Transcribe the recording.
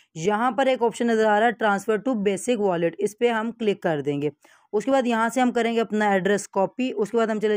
यहाँ पर एक ऑप्शन नज़र आ रहा है ट्रांसफ़र टू बेसिक वॉलेट इस पर हम क्लिक कर देंगे उसके बाद यहाँ से हम करेंगे अपना एड्रेस कॉपी उसके बाद हम चले